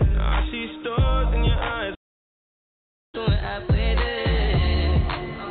now I see stars in your eyes when we're halfway there